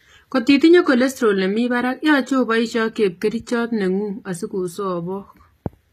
Kot itinye cholesterol nebi barak , yoche iboisie ak chepkerichot neng'un asikobosok